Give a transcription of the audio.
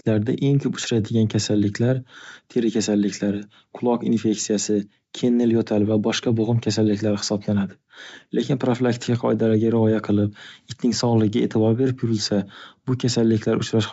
Itlarda eng ko'p uchraydigan kasalliklar teri kasalliklari, quloq infeksiyasi, kennil yo'tal va boshqa bo'g'im kasalliklari hisoblanadi. Lekin profilaktika qoidalarga rioya qilib, itning sog'ligiga e'tibor berib yurilsa, bu kasalliklar uchrash